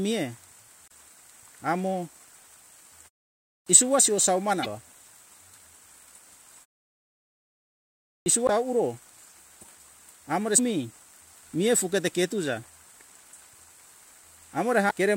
mie amo iso wasio saumana to iso sau uro amore mi mia fu keto ke tuza amore kerembo